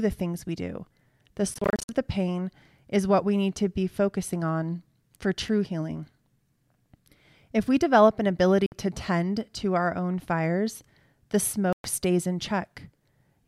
the things we do? The source of the pain is what we need to be focusing on for true healing. If we develop an ability to tend to our own fires, the smoke stays in check.